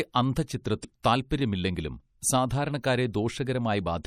അന്തഃഛിദ്രത്തിൽ താത്പര്യം ഇല്ലെങ്കിലും സാധാരണക്കാരെ ദോഷകരമായി ബാധിക്കുമ്പോൾ